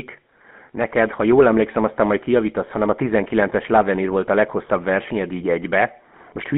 Neked, ha jól emlékszem, aztán majd kijavítasz, hanem a 19-es Lavenir volt a leghosszabb versenyed így egybe. Most hülye